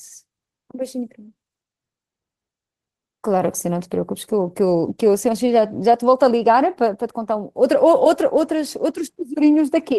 Um beijinho. Claro que sim, não te preocupes, que eu, que eu, que eu se eu assim, já, já te volto a ligar para, te contar um, outra, ou- outra, outras, outros tesourinhos daqui.